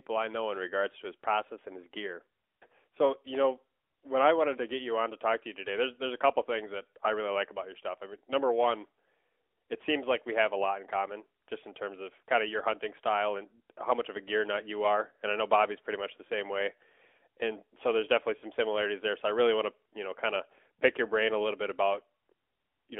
people I know in regards to his process and his gear. So, you know, when I wanted to get you on to talk to you today, there's there's a couple things that I really like about your stuff. I mean, number one, it seems like we have a lot in common just in terms of kind of your hunting style and how much of a gear nut you are. And I know Bobby's pretty much the same way. And so there's definitely some similarities there. So I really want to, you know, kind of pick your brain a little bit about, you know,